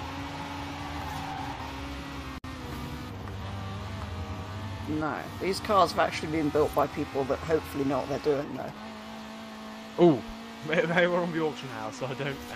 No. These cars have actually been built by people that hopefully know what they're doing, though. Oh, they were on the auction house, so I don't